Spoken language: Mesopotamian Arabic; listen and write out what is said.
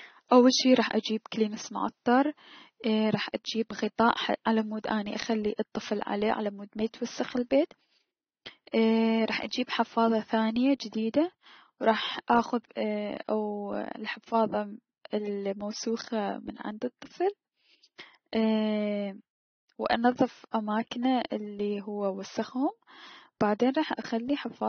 اول شي راح اجيب كلينس معطر، راح اجيب غطاء حتى اخلي الطفل عليه حتى ميتوسخ البيت ايي- راح اجيب حفاظة ثانية جديدة، راح اخذ اوو الحفاظةالموسوخة من عند الطفل، ايي- و انظف اماكنه الي هو وسخهم و بعدين اخلي حفاظة